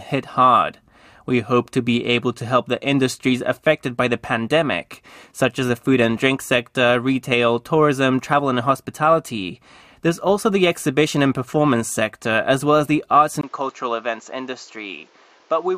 hit hard. We hope to be able to help the industries affected by the pandemic, such as the food and drink sector, retail, tourism, travel, and hospitality. There's also the exhibition and performance sector, as well as the arts and cultural events industry. But we